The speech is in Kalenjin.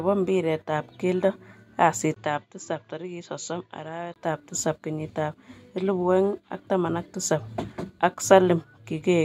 chebo mbiret tab keldo kasit tab tisab 30.07.2017 ak Salim Kikeke.